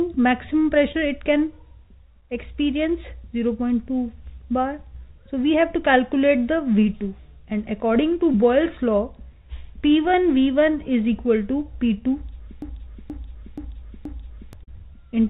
you maximum pressure it can experience 0.2 bar so we have to calculate the v2 and according to boyle's law p1 v1 is equal to p2 into